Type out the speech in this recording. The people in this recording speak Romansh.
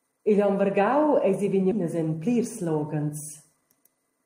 Igl onn vargau eisi vegniu lavinas en plirs loghens.